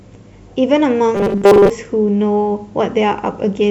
even among those who know what they are up against